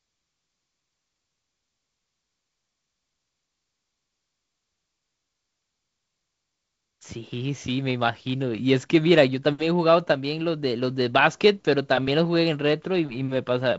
Sí, sí, me imagino. Y es que mira, yo también he jugado también los de los de básquet, pero también los jugué en retro y, y me pasa,